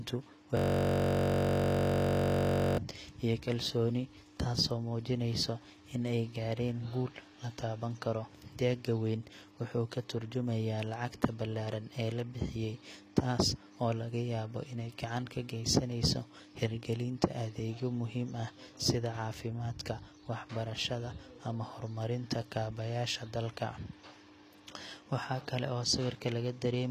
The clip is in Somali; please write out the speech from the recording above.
farxad iyo kalsooni, taasoo muujinaysa in ay gaareen guul la taaban karo. Jeegga weyn wuxuu ka tarjumayaa lacagta ballaaran ee la bixiyay, taas oo laga yaabo inay gacan ka geysanayso hirgelinta adeegyo muhiim ah sida caafimaadka, waxbarashada, ama horumarinta kaabayaasha dalka. Waxaa kale oo sawirka laga